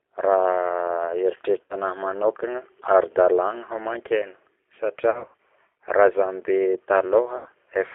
Raha eritreritra anahy manokagna aradalagna homankena satria razambe taloha efa